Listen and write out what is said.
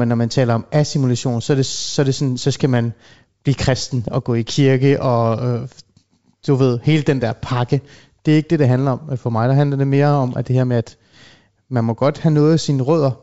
at når man taler om assimilation, så, er det, så, er det sådan, så skal man blive kristen og gå i kirke og øh, du ved, hele den der pakke. Det er ikke det, det handler om øh, for mig. Der handler det mere om, at det her med, at man må godt have noget af sine rødder,